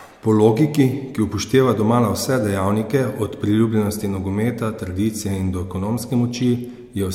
Po logiki, ki upošteva domala vse dejavnike, od priljubljenosti nogometa, tradicije in do ekonomske moči, je